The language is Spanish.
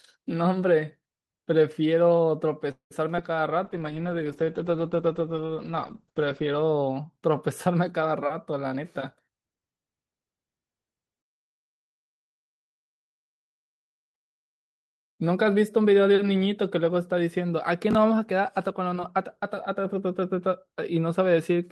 no, hombre. Prefiero tropezarme a cada rato. Imagínate que estoy. ta, ta, ta, ta, ta, ta, ta, ta. No, prefiero tropezarme a cada rato, la neta. ¿Nunca has visto un video de un niñito que luego está diciendo, aquí no vamos a quedar hasta cuando no, hasta- hasta- hasta- hasta- hasta- hasta- hasta", y no sabe decir